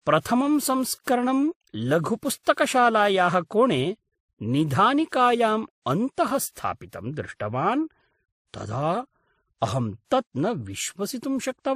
प्रथमं संस्करणं लघुपुस्तकशालायाः कोणे निधानिकायाम् अन्तःस्थापितं दृष्टवान् तदा अहं तत् न विश्वसितुं शक्तवान्।